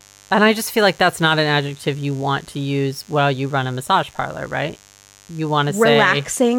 and i just feel like that's not an adjective you want to use while you run a massage parlor right you want to say relaxing